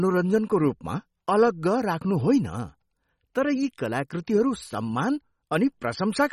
मनोरञ्जनको रूपमा अलग्ग राख्नु होइन तर यी कलाकृतिहरू सम्मान अनि प्रशंसाका